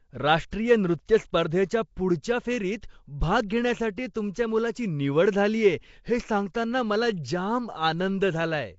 राष्ट्रीय नृत्य स्पर्धेच्या पुढच्या फेरीत भाग घेण्यासाठी तुमच्या मुलाची निवड झालीये हे सांगताना मला जाम आनंद झालाय.